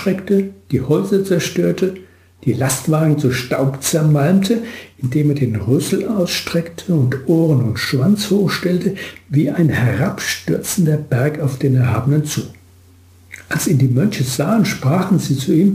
erschreckte, die Häuser zerstörte die Lastwagen zu Staub zermalmte, indem er den Rüssel ausstreckte und Ohren und Schwanz hochstellte, wie ein herabstürzender Berg auf den Erhabenen zu. Als ihn die Mönche sahen, sprachen sie zu ihm,